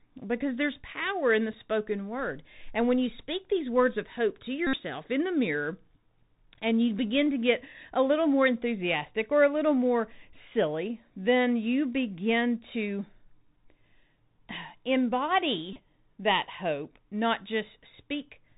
because there's power in the spoken word. And when you speak these words of hope to yourself in the mirror, and you begin to get a little more enthusiastic or a little more silly, then you begin to embody that hope, not just speak